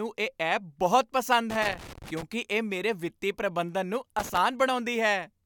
ਇਹ ਐਪ ਬਹੁਤ ਪਸੰਦ ਹੈ ਕਿਉਂਕਿ ਇਹ ਮੇਰੇ ਵਿੱਤੀ ਪ੍ਰਬੰਧਨ ਨੂੰ ਅਸਾਨ ਬਣਾਉਂਦੀ ਹੈ।